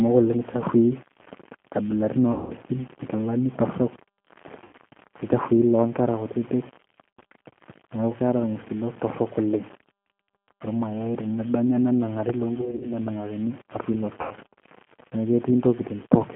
kumok oleng chafui inkabilaritin ondakin inkilani torrok ilchafui lonkera kutitik niaku keeta irng'usilo torrok oleng ormayae tenedanya nenang'ari lonkukui nenang'akini atua ilo taka niaku ketii intoking pookin